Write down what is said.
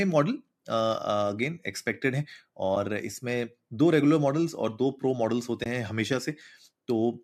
model again expected है और इसमें दो रेगुलर मॉडल्स और दो प्रो मॉडल्स होते हैं हमेशा से तो